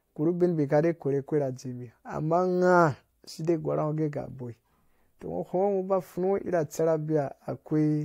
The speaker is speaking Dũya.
korhe bin mbi kade korhe kuwe na dzembi, amaa nga si de gɔrha ngɔ gɛ ga boi tɔ ngɔ hweng ngɔ ngɔ ba pfunu ngɔ ira tserh abiha akwei